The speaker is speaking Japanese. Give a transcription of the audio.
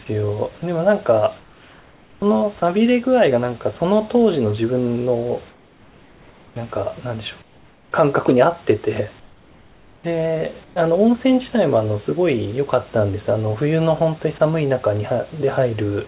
すよ。でもなんか、その寂れ具合がなんか、その当時の自分の、なんか、なんでしょう。感覚に合ってて。で、あの、温泉自体もあの、すごい良かったんです。あの、冬の本当に寒い中には、で入る、